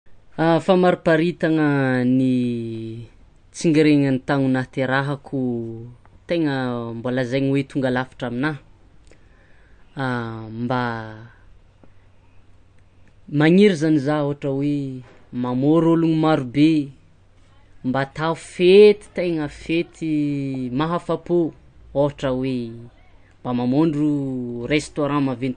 Famariparitagna ny tsingeregnan'ny tagno nahaterahako taigna mba lazaigny hoe tonga lafatra aminaha: mba magniry zany zaha ohatra hoe mamôry ôlogno marobe, mba atao fety taigna fety mahafapô, ohatra hoe mba mamôndro raistaurant maventy